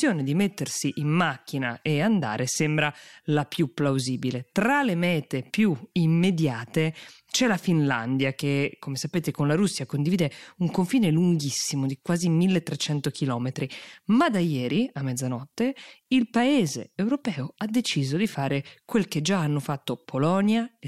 di mettersi in macchina e andare sembra la più plausibile. Tra le mete più immediate c'è la Finlandia che, come sapete, con la Russia condivide un confine lunghissimo di quasi 1300 km, ma da ieri, a mezzanotte, il paese europeo ha deciso di fare quel che già hanno fatto Polonia,